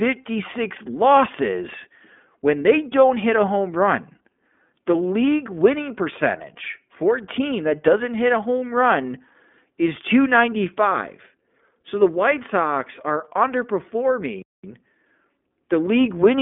losses when they don't hit a home run. The league winning percentage for a team that doesn't hit a home run is 295. So the White Sox are underperforming the league winning